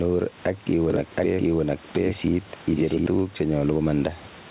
Inur ak iun ak beek, isit icheru tuguk chenyolu komanda.